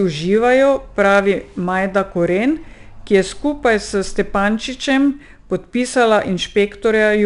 uživajo, pravi Majda Koren, ki je skupaj s Stepančičem podpisala Inšpektorja